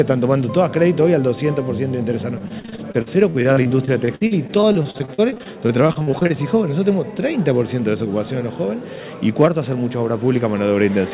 que están tomando todas crédito hoy al 200% de interés anual. Tercero, cuidar la industria textil y todos los sectores donde trabajan mujeres y jóvenes. Nosotros tenemos 30% de desocupación en los jóvenes. Y cuarto, hacer mucha obra pública, mano de obra intensiva,